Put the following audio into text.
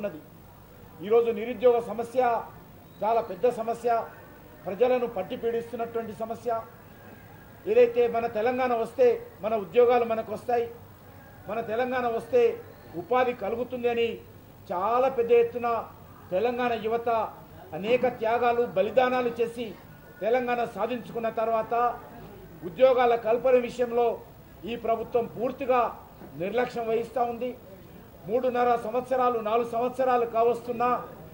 ఉన్నది ఈరోజు నిరుద్యోగ సమస్య చాలా పెద్ద సమస్య ప్రజలను పట్టి పీడిస్తున్నటువంటి సమస్య ఏదైతే మన తెలంగాణ వస్తే మన ఉద్యోగాలు మనకు వస్తాయి మన తెలంగాణ వస్తే ఉపాధి కలుగుతుంది అని చాలా పెద్ద ఎత్తున తెలంగాణ యువత అనేక త్యాగాలు బలిదానాలు చేసి తెలంగాణ సాధించుకున్న తర్వాత ఉద్యోగాల కల్పన విషయంలో ఈ ప్రభుత్వం పూర్తిగా నిర్లక్ష్యం వహిస్తూ ఉంది మూడున్నర సంవత్సరాలు నాలుగు సంవత్సరాలు కావస్తున్నా